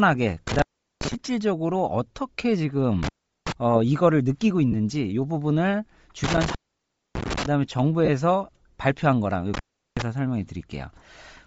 편안하게 그 실질적으로 어떻게 지금 어, 이거를 느끼고 있는지 요 부분을 주변 그다음에 정부에서 발표한 거랑 이렇게 설명해 드릴게요.